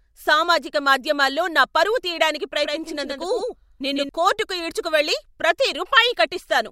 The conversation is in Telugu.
సామాజిక మాధ్యమాల్లో నా పరువు తీయడానికి ప్రయత్నించినందుకు నిన్ను కోర్టుకు ఈడ్చుకు వెళ్లి ప్రతి రూపాయి కట్టిస్తాను.